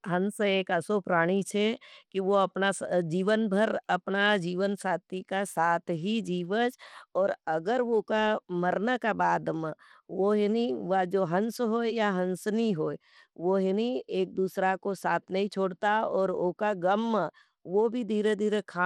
हन्स एक अशो प्राणी छे कि वो अपना जीवन भर अपना जीवन साती का सात ही जीवज। और अगर वो का मरन का बादम यो हन्स होई या हन्सनी होई वो एक दूसरा को सात नहीं छोड़ता। और उका गम वो भी धीरधीर